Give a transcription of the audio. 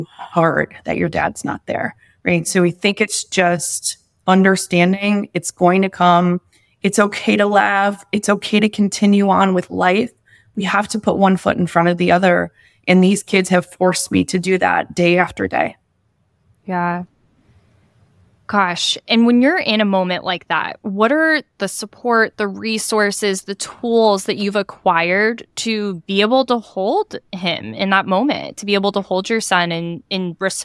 hard that your dad's not there. Right. So we think it's just understanding it's going to come it's okay to laugh. It's okay to continue on with life. We have to put one foot in front of the other. And these kids have forced me to do that day after day. Yeah. Gosh. And when you're in a moment like that, what are the support, the resources, the tools that you've acquired to be able to hold him in that moment, to be able to hold your son and, and